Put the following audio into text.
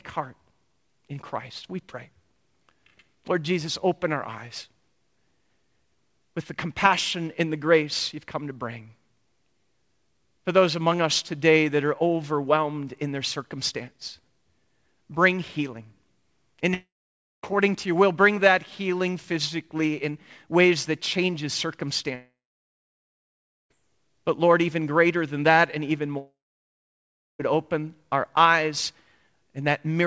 heart in Christ, we pray. Lord Jesus, open our eyes with the compassion and the grace you've come to bring. For those among us today that are overwhelmed in their circumstance, bring healing. And according to your will, bring that healing physically in ways that changes circumstances. But Lord, even greater than that and even more would open our eyes in that